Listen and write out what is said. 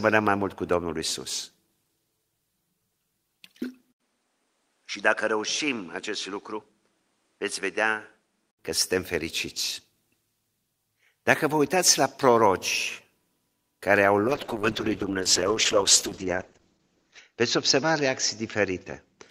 semănăm mai mult cu Domnul Isus. Și dacă reușim acest lucru, veți vedea că suntem fericiți. Dacă vă uitați la proroci care au luat cuvântul lui Dumnezeu și l-au studiat, veți observa reacții diferite.